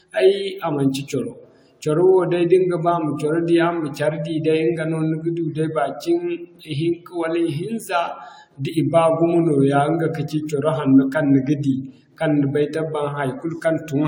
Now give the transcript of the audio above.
ay a manci coro. Coro wo day da ni ga ba ma coro di araŋ ma care di day ɲga no ni ga du day bakin ihinka wala ihinza da i baa gumo nooya ɲga kaci coro hanno kaŋ ni ga di. Kaŋ ni bay tabbat haikulu kaŋ tun